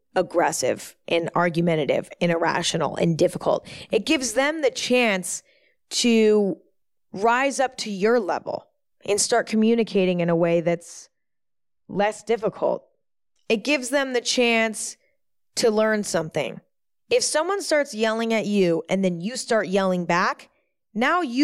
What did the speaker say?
aggressive and argumentative and irrational and difficult. It gives them the chance to rise up to your level and start communicating in a way that's less difficult. It gives them the chance to learn something. If someone starts yelling at you and then you start yelling back, now you've